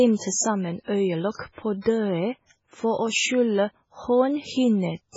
limte sammen øyelokk på døde for å skjule hornhinnetyveri.